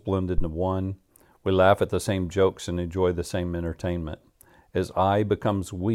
blend into one. We laugh at the same jokes and enjoy the same entertainment. As I becomes